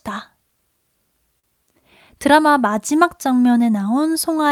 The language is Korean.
드라마 마지막 장면에 나온 송아의